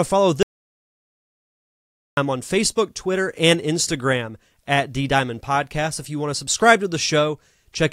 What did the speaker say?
to follow this I'm on Facebook, Twitter, and Instagram at D Diamond Podcast. If you want to subscribe to the show, check